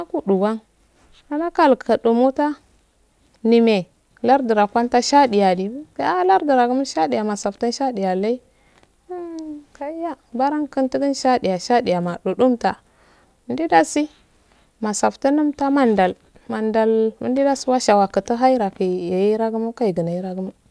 dumga ahakamo dugumunta nume larduwa kanta shadiya ndu biya lardu a gum shadiya mosafttun shadiya llai hum kaiyya barankum tudum shaɗiya shadiya maɗum ɗumttah ndo dasi mosafttum numtamandal manɗdal mundu dasi washa wakutu hairral gul harra gu muhairragm